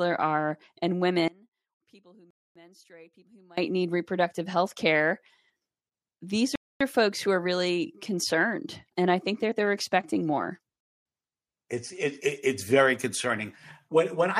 are and women, people who menstruate, people who might need reproductive health care these are folks who are really concerned and i think that they're, expecting more it's it, it's very concerning when when I